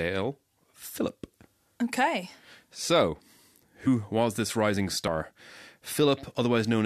tale, Philip. Okay. So, who was this rising star? Philip, otherwise known